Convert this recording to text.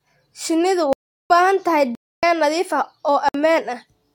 Shinnidu baahan tahay deegaan nadiif ah oo ammaan ah.